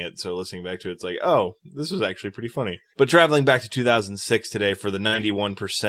it. So listening back to it, it's like, oh, this was actually pretty funny. But traveling back to 2006 today for the 91%